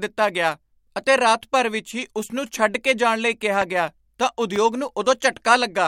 ਦਿੱਤਾ ਗਿਆ ਅਤੇ ਰਾਤ ਭਰ ਵਿੱਚ ਹੀ ਉਸ ਨੂੰ ਛੱਡ ਕੇ ਜਾਣ ਲਈ ਕਿਹਾ ਗਿਆ ਤਾਂ ਉਦਯੋਗ ਨੂੰ ਉਦੋਂ ਝਟਕਾ ਲੱਗਾ